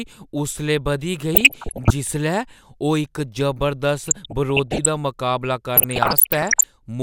उसलै बधी गेई जिसलै ओह् इक जबरदस्त बरोधी दा मकाबला करने आस्तै